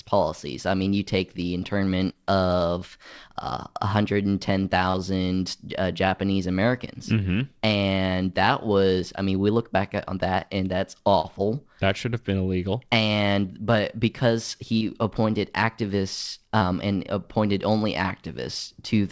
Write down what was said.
policies. I mean, you take the internment of uh, 110,000 uh, Japanese Americans. Mm-hmm. And that was, I mean, we look back at, on that and that's awful. That should have been illegal. And, but because he appointed activists um, and appointed only activists to the